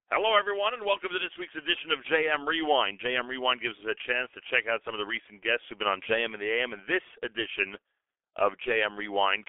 Hello, everyone, and welcome to this week's edition of JM Rewind. JM Rewind gives us a chance to check out some of the recent guests who've been on JM and the AM, and this edition of JM Rewind